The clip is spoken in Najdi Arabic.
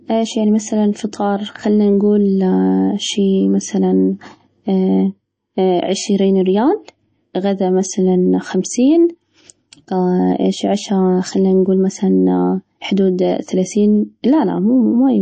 إيش يعني؟ مثلاً فطار خلنا نجول شي مثلاً عشرين ريال، غدا مثلاً خمسين، إيش عشا خلينا نجول مثلاً حدود ثلاثين لا لا، ما